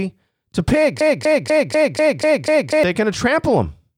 to pigs. They're going to trample them.